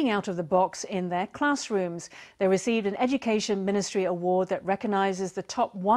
out of the box in their classrooms. They received an Education Ministry Award that recognises the top